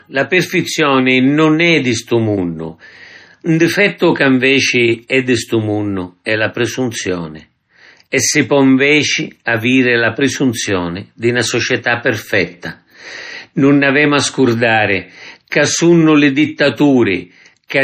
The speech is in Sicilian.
La pirfizioni nun è di stu munnu. ‘N difettu ca nveci è di stu munnu è la prisunzioni. E si pò nveci aviri la prisunzioni di na società perfetta. Nun n’avemu a scurdari ca sunnu li dittaturi ca